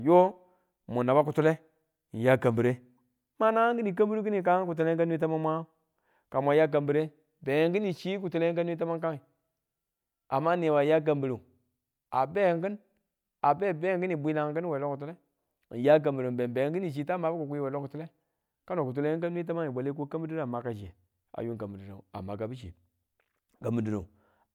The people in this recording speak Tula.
yo mun naba kitule n ya kambire, ma naang kini kambiru kini kaang kitule ka nwe taman mang ka mwa ya kambire beng kini chi kitule tamang kange amma niwa ya kambiru a be ki̱n a be, be kini be kini bwilang ki̱n we lokutile n ya kambiru n be, ben kini chita mabu kikwi we lokitule kano kitule ka mwe tamanga bwale ko kambiru didu a maka chiye a yung kambir didu a maka bu chi kanbir didu